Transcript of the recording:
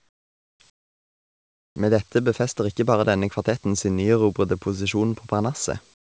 Med dette befester ikke bare denne kvartetten sin nyerobrede posisjon på parnasset.